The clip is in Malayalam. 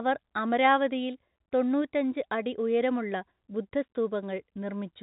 അവർ അമരാവതിയിൽ തൊണ്ണൂറ്റഞ്ച് അടി ഉയരമുള്ള ബുദ്ധ സ്തൂപങ്ങൾ നിർമ്മിച്ചു.